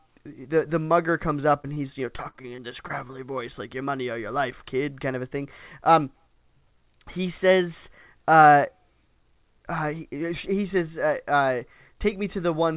the the mugger comes up and he's you know talking in this gravelly voice like your money or your life kid kind of a thing um he says uh uh he, he says uh, uh take me to the one